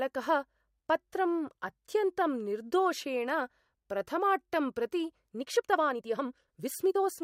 बालकः पत्रम् अत्यन्तं निर्दोषेण प्रथमाट्टं प्रति निक्षिप्तवान् इति अहं विस्मितोऽस्मि।